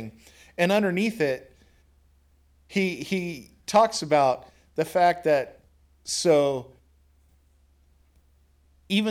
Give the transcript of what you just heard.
and underneath it, he he talks about the fact that so even